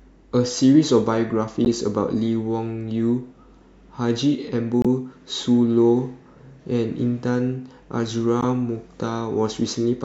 A series of biographies about Lee Wung Yew Haji Ambo Sooloh and Intan Azura Mokhtar was recently